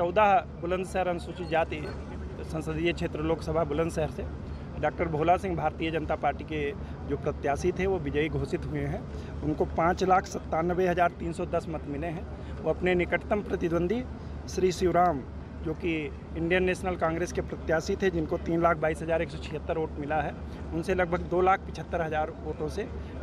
चौदह बुलंदशहर अनुसूचित जाति संसदीय क्षेत्र लोकसभा बुलंदशहर से डॉक्टर भोला सिंह भारतीय जनता पार्टी के जो प्रत्याशी थे वो विजयी घोषित हुए हैं उनको पाँच लाख सत्तानबे हज़ार तीन सौ दस मत मिले हैं वो अपने निकटतम प्रतिद्वंदी श्री शिवराम जो कि इंडियन नेशनल कांग्रेस के प्रत्याशी थे जिनको तीन लाख बाईस हज़ार एक सौ छिहत्तर वोट मिला है उनसे लगभग दो लाख पिछहत्तर हज़ार वोटों से